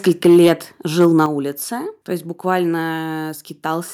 лет жил на улице, то есть буквально скитался